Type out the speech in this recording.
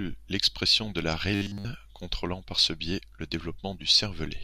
l'expression de la reeline, contrôlant par ce biais, le développement du cervelet.